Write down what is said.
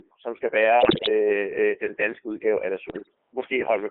som skal bære øh, øh, den danske udgave af La Sul. Måske Holmegård